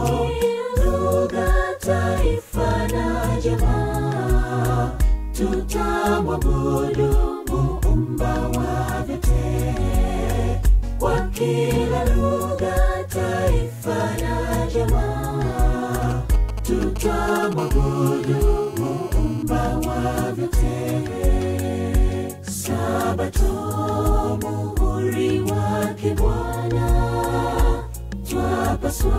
lugha, taifa na jamaa, tutamwabudu jamaa, tutamwabudu muumba wa vyote. Sabato muhuri wake Bwana, twapaswa